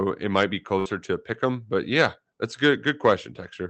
it might be closer to a pick 'em. But yeah, that's a good good question, Texture.